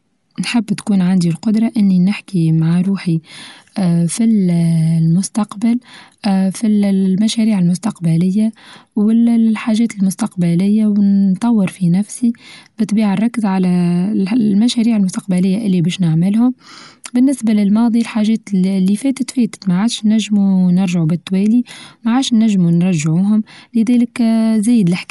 نحب تكون عندي القدرة إني نحكي مع روحي في ال-المستقبل في ال-المشاريع المستقبلية وال-الحاچات المستقبلية ونطور في نفسي بالطبيعة الركز على اا المشاريع المستقبلية الي باش نعملهم، بالنسبة للماضي الحاچات اللي فاتت فاتت ما عادش نچمو نرچعو بالتوالي ما عادش نچمو نرچعوهم، لذلك آآ زايد الحكاية